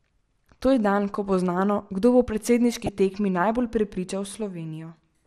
To je dan, ko bo znano, kdo bo v predsedniški tekmi najbolj prepričal Slovenijo.